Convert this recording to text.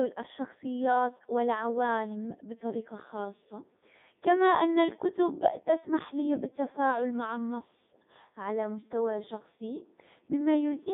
الشخصيات والعوالم بطريقة خاصة، كما ان الكتب تسمح لي بالتفاعل النص على مستوى شخصي، مما يتيح